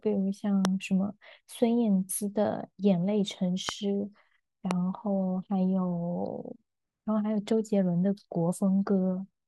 比如像什么孙燕姿的《眼泪成诗》，然后还有，然后还有周杰伦的国风歌，